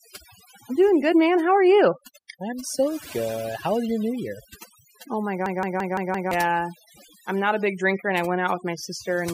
I'm doing good, man. How are you? I'm so good. How was your new year? Oh my gosh, uh, I'm not a big drinker, and I went out with my sister and